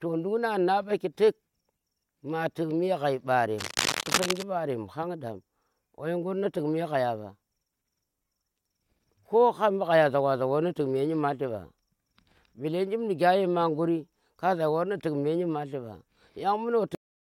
to nduk na ni ɗa ɓaki ma tik me ghai ɓarem, qusangi ɓarem han dam wai ngur ni tik me ghai ɓa ko haran mbu xhayan za war nuka tik me nymalti mba bele jim nige a yama nguri kaza war nu tik me nyimalti ɓa yan nbu no tik